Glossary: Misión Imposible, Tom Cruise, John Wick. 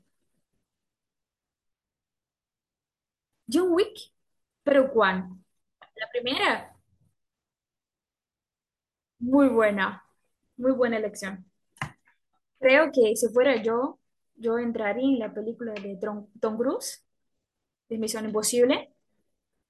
John Wick, pero ¿cuál? La primera, muy buena, muy buena elección. Creo que si fuera yo, yo entraría en la película de Tom, Tom Cruise, de Misión Imposible.